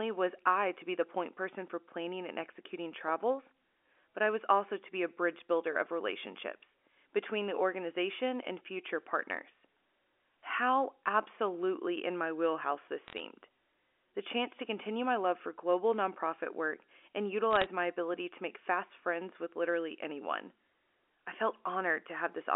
was I to be the point person for planning and executing travels, but I was also to be a bridge builder of relationships between the organization and future partners. How absolutely in my wheelhouse this seemed the chance to continue my love for global nonprofit work and utilize my ability to make fast friends with literally anyone. I felt honored to have this